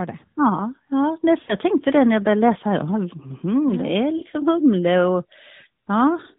det. Ja, ja nej, för jag tänkte det när jag började läsa. Här, mm, mm. det är liksom humle och ja,